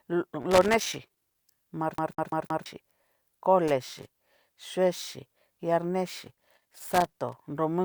Lonexi, martexi, colexi, juexi, giarnexi, sato, nromungu.